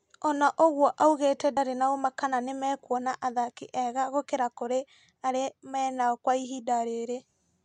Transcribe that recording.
Ona ũguo augĩte ndari na ũma kana nĩmakuona athaki ega gũkĩra kũrĩ arĩ menao kwa ihinda rĩrĩ.